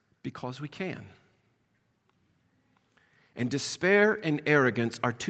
because we can. And despair and arrogance are two